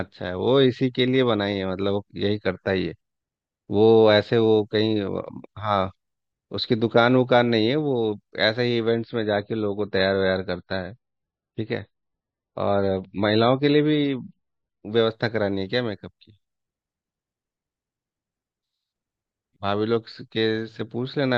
अच्छा है वो इसी के लिए बनाई है मतलब वो यही करता ही है वो ऐसे वो कहीं हाँ उसकी दुकान वुकान नहीं है वो ऐसे ही इवेंट्स में जाके लोगों को तैयार वैयार करता है ठीक है और महिलाओं के लिए भी व्यवस्था करानी है क्या मेकअप की भाभी लोग से- के से पूछ लेना